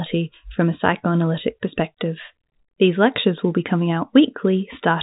from a psychoanalytic perspective. These lectures will be coming out weekly starting